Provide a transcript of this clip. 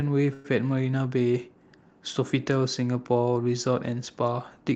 Wave At Marina Bay Sofitel Singapore Resort and Spa